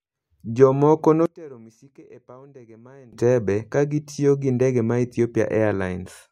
Jomoko notero misike e paw ndege ma Entebbeka kotiyogi ndege ma Ethiopia Airlines.